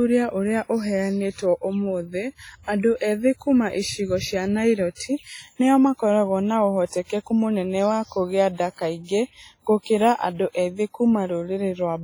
ũrĩa ũheanĩtwo ũmũthĩ, andũ ethĩ kuuma icigo cia nairoti nĩo makoragwo na ũhotekeku mũnene wa kũgĩa nda kaingĩ gũkĩra andũ ethĩ kuuma rurĩrĩ rwa